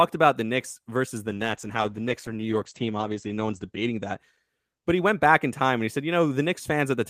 talked about the Knicks versus the Nets and how the Knicks are New York's team. Obviously, no one's debating that. But he went back in time and he said, you know, the Knicks fans at the